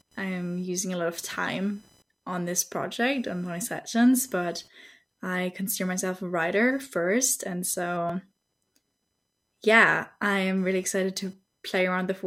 I am using a lot of time on this project on my sessions, but I consider myself a writer first, and so yeah, I am really excited to play around with